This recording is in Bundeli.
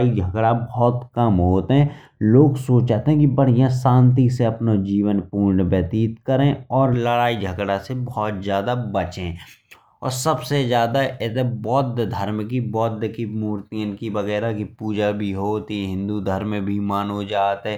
झगड़ा से बचो जात हैऔर लोग सोचत हैं। कि शांति से जीवन व्यतीत करे और लड़ाई झगड़ा से बचे। यहाँ पे बौध की मूर्ति की पूजा होती है और हिन्दु धर्म भी मानो जात है।